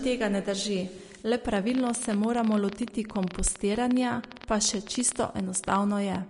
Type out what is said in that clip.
tega ne drži, le pravilno se moramo lotiti kompostiranja, pa še čisto enostavno je.